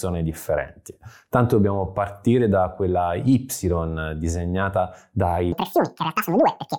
zone differenti. Tanto dobbiamo partire da quella Y disegnata dai tre fiumi, che in realtà sono due, perché